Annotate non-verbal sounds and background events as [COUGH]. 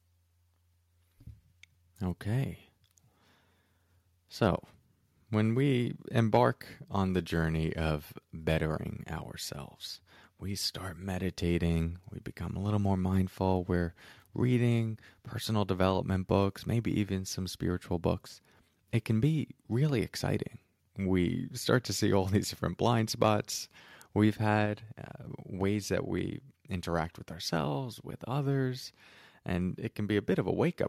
Okay. So, when we embark on the journey of bettering ourselves, we start meditating, we become a little more mindful, we're reading personal development books, maybe even some spiritual books. It can be really exciting. We start to see all [LAUGHS] these different blind spots we've had, uh, ways that we interact with ourselves, with others, and it can be a bit of a wake